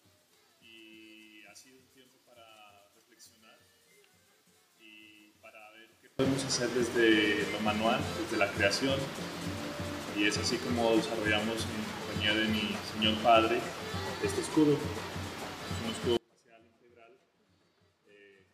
y ha sido un tiempo para reflexionar y para ver qué podemos hacer desde lo manual, desde la creación. Y es así como desarrollamos en compañía de mi señor padre este escudo, un escudo